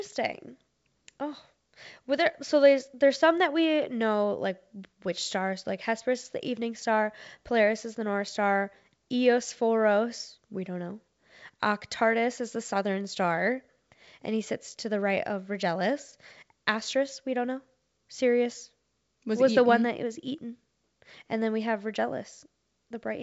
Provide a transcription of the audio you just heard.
Interesting. Oh, were there so there's there's some that we know like which stars like Hesperus is the evening star, Polaris is the north star, Eos Eosphoros we don't know, Octartis is the southern star, and he sits to the right of Rigelus. Asteris we don't know, Sirius was, was the one that was eaten, and then we have Rigelus, the bright